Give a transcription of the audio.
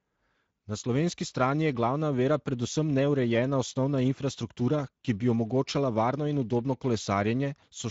Na slovenski strani je glavna ovira predvsem neurejena osnovna infrastruktura, ki bi omogočala varno in udobno kolesarjenje, so